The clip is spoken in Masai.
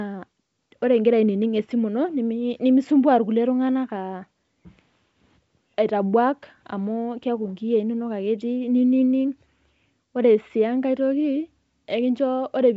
naa ore igira ainining' esimu ino nemiyeu nisumbua irkulie tunganak aitabuak amuu keaku inkiyaa inonok ake etii nining'. Ore sii enkae toki ekincho ore